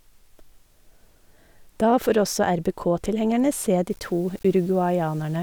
Da får også RBK-tilhengerne se de to uruguayanerne